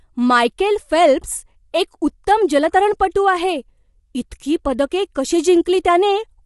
Michael Phelps एक उत्तम जलतरणपटू आहे. इतकी पदके कशी जिंकली त्याने